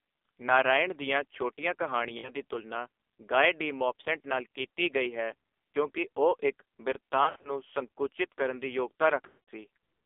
ਨਾਰਾਇਣ ਦੀਆਂ ਛੋਟੀਆਂ ਕਹਾਣੀਆਂ ਤੁਲਨਾ ਗਾਏ ਡੀ ਮੌਪਸੈਂਟ ਨਾਲ ਕੀਤੀ ਗਈ ਹੈ ਕਿਉਂਕਿ ਉਹ ਇੱਕ ਬਿਰਤਾਂਤ ਨੂੰ ਸੰਕੁਚਿਤ ਕਰਨ ਦੀ ਯੋਗਤਾ ਰੱਖਦਾ ਸੀ।